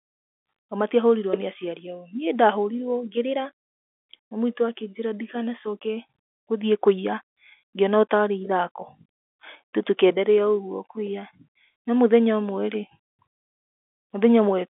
o matiahorirwo nĩ aciari ao, niĩ ndahũrirwo ngĩrĩra, mami witũ akĩnjĩra ndikanacoke gũthiĩ kũiya, ngĩona o tarĩ ithako, ithuĩ tũkĩ enderea ũgwo kũiya, no mũthenya ũmwerĩ, mũthenya ũmwe